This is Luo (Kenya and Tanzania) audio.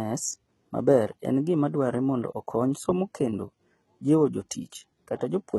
maber en gima dwarre mondo okony somo kendo jiwo jotich kata jopuonjre